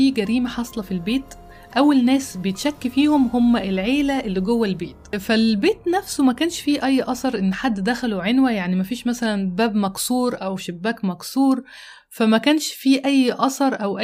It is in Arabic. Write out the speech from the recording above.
جريمه حاصله في البيت اول ناس بيتشك فيهم هم العيله اللي جوه البيت فالبيت نفسه ما كانش فيه اي اثر ان حد دخله عنوه يعني ما فيش مثلا باب مكسور او شباك مكسور فما كانش فيه أي أثر أو